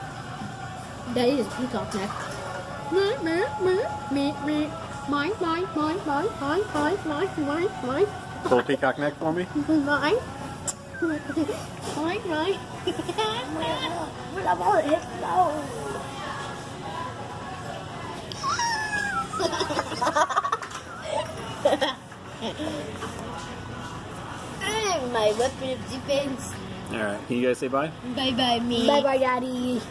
That is a peacock neck. Mine, mine, mine, mine, mine, mine, mine, mine, mine. Pull peacock neck for me? Mine. mine, mine. My weapon of defense. Alright, can you guys say bye? Bye bye, me. Bye bye, daddy.